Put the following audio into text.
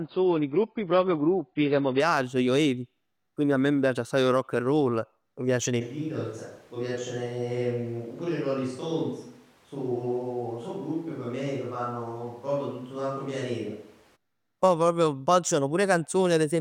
canzoni. Gruppi proprio gruppi cà m' piacn gli Oasis, quindi a' me m' piac assaj 'o Rock and Roll, m'piacn 'e Beatles, m'piacn 'e pur 'e Rolling Stones. So so gruppi p' me che vanno proprio tutto su un altro pianeta. Poj proprio, pò ci sono pure canzoni ad esempio